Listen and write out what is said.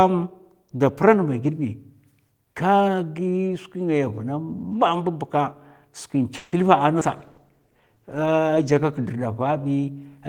kam da pran va ghid bi, ka gi skwi ngaya vna mbam mba bka skwin tèl va a ngasa a jakak drdda va bi a